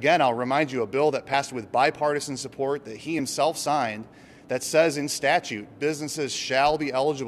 Again, I'll remind you a bill that passed with bipartisan support that he himself signed that says in statute businesses shall be eligible